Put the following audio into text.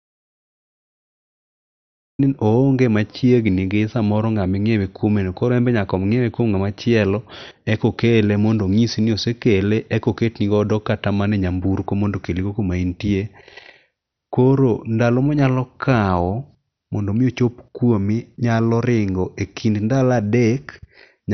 en ni o onge machiegni gi samoro ng'aming'iewe kuimeno. Koro enbe nyaka ong'iewe kuom ng'amachielo. Eko kele mondo onyisi ni osekele ekoketinogo kata mana e nyamburko mondo okelnigo kumaintie. Koro ndalo monyalo kawo mondo mi ochop kuomi nyalo ringo e kind ndalo adek